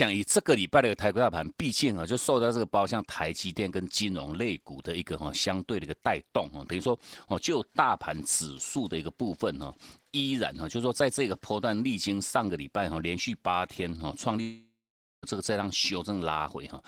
想以这个礼拜的一个台北大盘，毕竟啊，就受到这个包像台积电跟金融类股的一个哈相对的一个带动啊，等于说哦，就大盘指数的一个部分呢。依然哈，就是说在这个波段，历经上个礼拜哈，连续八天哈，创历这个再让修正拉回哈，